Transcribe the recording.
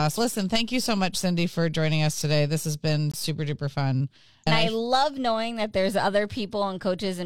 Listen, thank you so much, Cindy, for joining us today. This has been super duper fun. And, and I, I love knowing that there's other people and coaches and